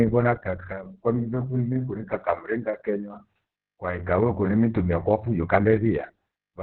gwana kaka. Kwembi vekuile kurika kamringa kenywa kwaika we kunemituia kwa fujo kandethiya